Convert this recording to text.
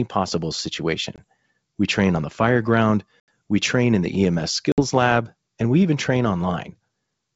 possible situation. We train on the fire ground, we train in the EMS skills lab, and we even train online.